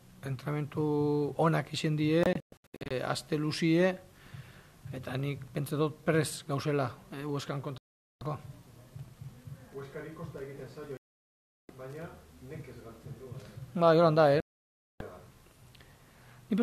entramentu onak izen die, e, eh, azte luzie, eta nik pentsetot prez gauzela e, eh, Ueskan kontra jokatzeko. Ueskari kosta egiten zailo baina nek ez galtzen du. Ba, joran da, ez. taldea da? Ni